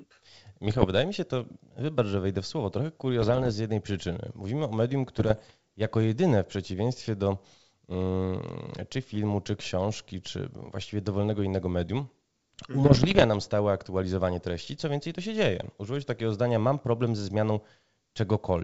Michał, wydaje mi się to, wybacz, że wejdę w słowo, trochę kuriozalne z jednej przyczyny. Mówimy o medium, które jako jedyne w przeciwieństwie do mm, czy filmu, czy książki, czy właściwie dowolnego innego medium, mhm. umożliwia nam stałe aktualizowanie treści. Co więcej, to się dzieje. Użyłeś takiego zdania, mam problem ze zmianą czegokolwiek,